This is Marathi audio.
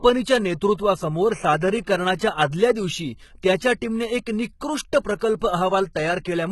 कंपनीच्या नेतृत्वासमोर सादरीकरणाच्या आदल्या दिवशी, त्याच्या टीमने एक निकृष्ट प्रकल्प अहवाल तयार